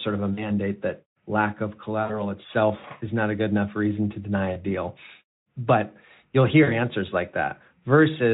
sort of a mandate that lack of collateral itself is not a good enough reason to deny a deal. But you'll hear answers like that versus